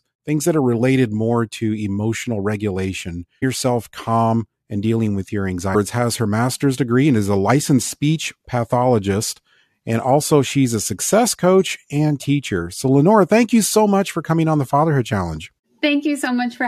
things that are related more to emotional regulation, yourself calm and dealing with your anxiety. Edwards has her master's degree and is a licensed speech pathologist. And also, she's a success coach and teacher. So, Lenora, thank you so much for coming on the Fatherhood Challenge. Thank you so much for